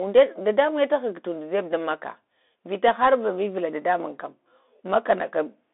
uŋdo zəbu duŋm makkah, vita har vivala dadamuŋkam, makkah nə kam